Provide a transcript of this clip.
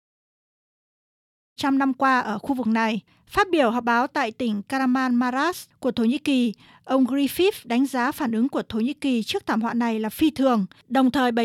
sự kiện tồi tệ nhất trong hơn 100 năm qua ở khu vực này. Phát biểu họp báo tại tỉnh Karaman Maras của Thổ Nhĩ Kỳ, ông Griffith đánh giá phản ứng của Thổ Nhĩ Kỳ trước thảm họa này là phi thường, đồng thời bày